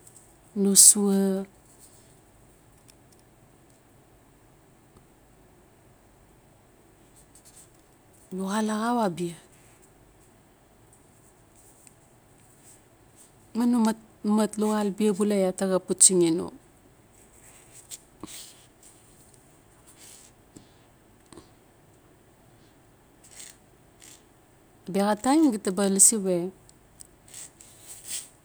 Nosua luxal axau abia ma nomat mat luxal bia ya ta xap puchaxi no. Bia xa time gita ba lasi we